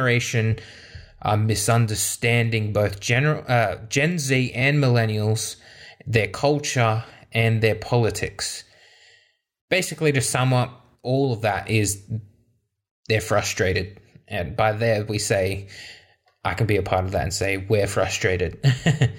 generation are misunderstanding both uh, Gen Z and millennials, their culture, and their politics. Basically, to sum up, all of that is they're frustrated. And by there, we say, I can be a part of that and say, we're frustrated.